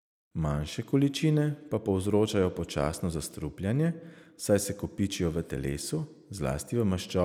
Manjše količine pa povzročajo počasno zastrupljanje, saj se kopičijo v telesu, zlasti v maščobnih